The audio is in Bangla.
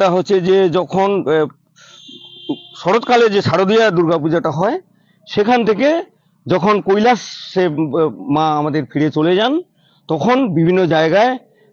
হচ্ছে যে যখন শরৎকালে যে শারদীয়া দুর্গাপূজাটা হয় সেখান থেকে যখন কৈলাস সে মা আমাদের ফিরে চলে যান তখন বিভিন্ন জায়গায়